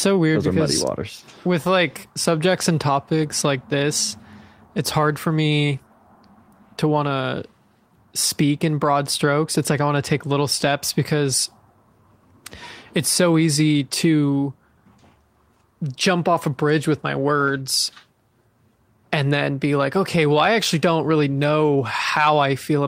so weird Those because waters. with like subjects and topics like this, it's hard for me to want to speak in broad strokes. It's like I want to take little steps because it's so easy to jump off a bridge with my words and then be like, okay, well, I actually don't really know how I feel